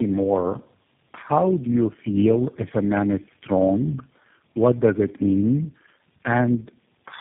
more. How do you feel if a man is strong? What does it mean? And